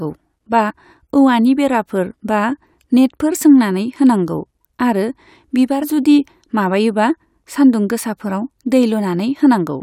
बा औवानि बेराफोर, बा नेटफोर सोंनानै होनांगौ, आरो बिबारा जुदि माबायोबा सानदुं गोसाफोराव दै लुनानै होनांगौ।